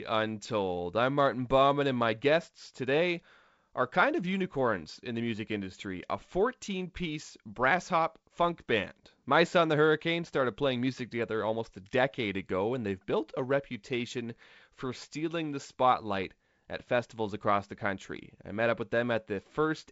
Untold. I'm Martin Bauman, and my guests today are kind of unicorns in the music industry a 14 piece brass hop funk band. My son, the Hurricane, started playing music together almost a decade ago, and they've built a reputation for stealing the spotlight at festivals across the country. I met up with them at the first